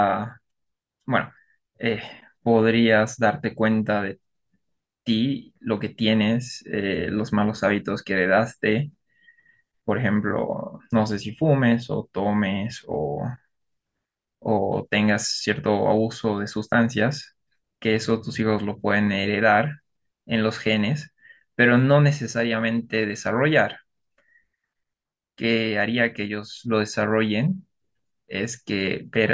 bueno, eh, podrías darte cuenta de ti, lo que tienes, eh, los malos hábitos que heredaste. Por ejemplo, no sé si fumes o tomes o o tengas cierto abuso de sustancias, que eso tus hijos lo pueden heredar en los genes, pero no necesariamente desarrollar. Que haría que ellos lo desarrollen es que ver